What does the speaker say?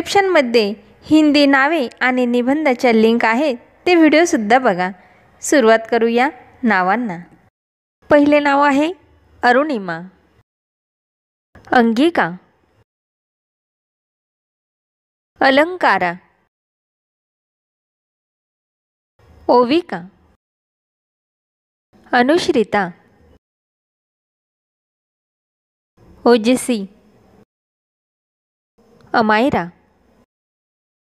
डिस्क्रिप्शनमध्ये हिंदी नावे आणि निबंधाच्या लिंक आहेत ते व्हिडिओसुद्धा बघा सुरुवात करूया नावांना पहिले नाव आहे अरुणिमा अंगिका अलंकारा ओविका अनुश्रिता ओजसी अमायरा